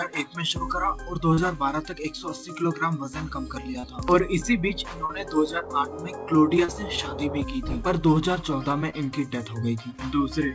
2001 में शुरू करा और 2012 तक 180 किलोग्राम वजन कम कर लिया था और इसी बीच इन्होंने 2008 में क्लोडिया से शादी भी की थी पर 2014 में इनकी डेथ हो गई थी दूसरे